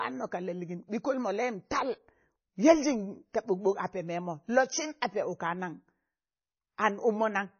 waano, ka ɓịkọl mọllẹyịm tal, yẹlzịn ta ɓ̣ọk ɓọk apẹ mamọ lọsịn apẹ ụkan nan an ụkmọ nọn.